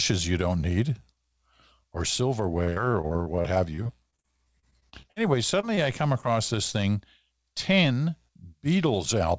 dishes you don't need or silverware or what have you. Anyway, suddenly I come across this thing 10 Beatles